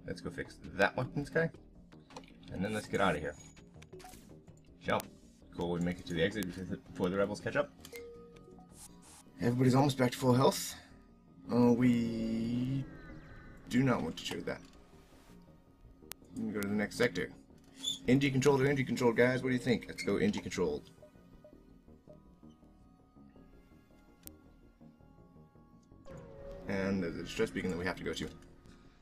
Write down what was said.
Let's go fix that weapons guy. And then let's get out of here. Jump. Cool, we make it to the exit before the rebels catch up. Everybody's almost back to full health. Uh, we do not want to show that. Let me go to the next sector. Indie controlled or Engi controlled, guys? What do you think? Let's go indie controlled. and there's a distress beacon that we have to go to.